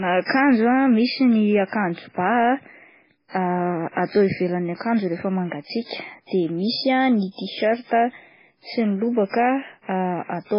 akanjo ah misy ny akanjo ba atao ivelan'ny akanjo rehefa mangatsiaka, de misy ah ny tiserta sy ny lobaka atao